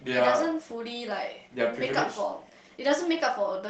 it doesn't fully like make-up for it doesn't make-up for the